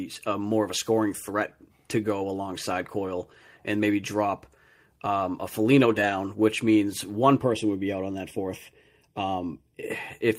a, uh, more of a scoring threat to go alongside Coyle and maybe drop um, a Foligno down, which means one person would be out on that fourth. Um, if